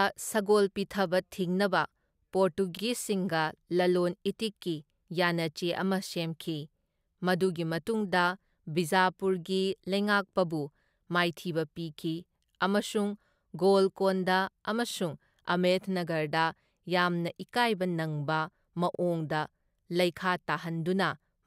ꯁꯒꯣꯜ ꯄꯤꯊꯕ ꯊꯤꯡꯅꯕ ꯄꯣꯔꯇꯨꯒꯤꯁꯁꯤꯡꯒ ꯂꯂꯣꯟ ꯏꯇꯤꯛꯀꯤ ꯌꯥꯅꯆꯦ ꯑꯃ ꯁꯦꯝꯈꯤ, ꯃꯗꯨꯒꯤ ꯃꯇꯨꯡꯗ ꯕꯤꯖꯥꯄꯨꯔꯒꯤ ꯂꯩꯉꯥꯛꯄꯕꯨ ꯃꯥꯏꯊꯤꯕ ꯄꯤꯈꯤ ꯑꯃꯁꯨꯡ ꯒꯣꯜꯀꯣꯟꯗ ꯑꯃꯁꯨꯡ ꯑꯍꯃꯦꯗꯅꯒꯔꯗ ꯌꯥꯝꯅ ꯏꯀꯥꯏꯕ ꯅꯪꯕ ꯃꯋꯣꯡꯗ ꯂꯩꯈꯥ ꯇꯥꯍꯟꯗꯨꯅ